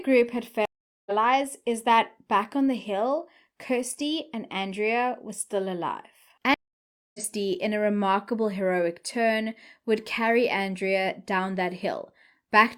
group had failed realize is that back on the hill, Kirsty and Andrea were still alive. And Kirsty, in a remarkable heroic turn, would carry Andrea down that hill, back